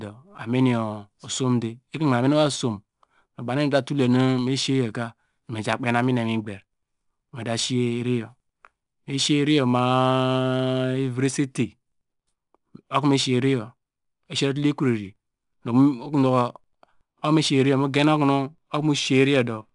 amin yor osomde, ekurenu ogbanke amin yor omasona bawnu eni etuu mesiqe yorke meja kpene amin yor imiger meda siye enu yuu me siye iri yor ma- a eyresete, okome siye iru youu misiye tatul ekro ri okome siye iriyour, mogen okonu okome siye mi yuu